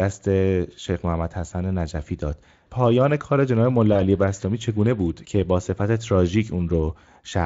دست شیخ محمد حسن نجفی داد پایان کار جناب ملا بستامی چگونه بود که با صفت تراژیک اون رو شرط